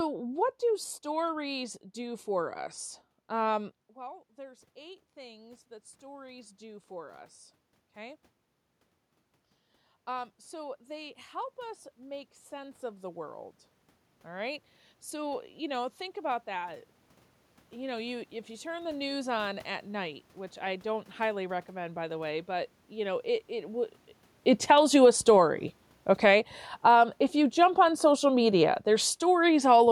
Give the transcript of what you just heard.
what do stories do for us? Um, well, there's eight things that stories do for us. Okay. Um, so, they help us make sense of the world. All right. So, you know, think about that. You know, you if you turn the news on at night, which I don't highly recommend by the way, but you know, it it would it tells you a story, okay? Um, if you jump on social media, there's stories all